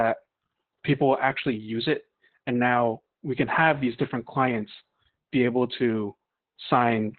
that people actually use it and now we can have these different clients be able to sign